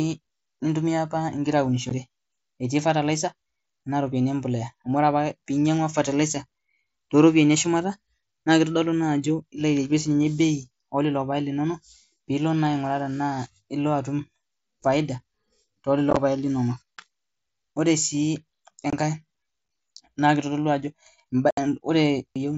nintumia egira aunishore etii fertilizer Kuna ripopiani embolea amu ore apa pee enyiangua fertilizer etii eropiani shumata naa kitodolu Ajo elo ailepie sininye bei elelo paek linono pilo aing'uraa tenaa elo atum faida telelo paek linono ore sii enkae